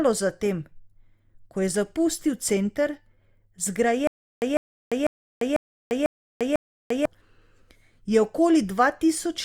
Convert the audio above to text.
zatem, ko je zapustil center, zgrajen je okoli dva tisoč